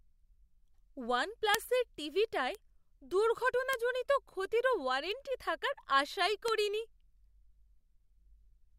One প্লাসের টিভিটায় দুর্ঘটনাজনিত ক্ষতিরও ওয়ারেন্টি থাকার আশাই করিনি!